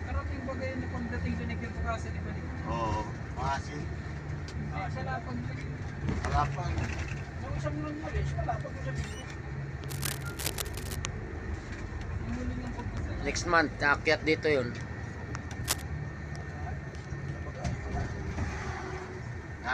Karating bagay na kung dating sa Nickel Bukasan, di ba? Oo, masil. Hindi, ah, salapag. Salapag. Nung isang lang na rin, salapag ko sabi Next month, aakyat dito yun.